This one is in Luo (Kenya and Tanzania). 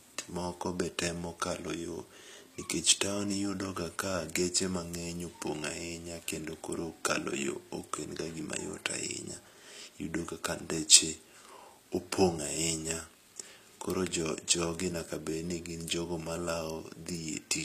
moko be temo kalo yo, nikech taon iyudo ga ka geche mang'eny opong' ahinya kendo koro kalo yo ok en ga gima yot ahinya. Iyudo ka ndeche opong' ahinya koro jogi nyaka bedni gin jogo malawo dhi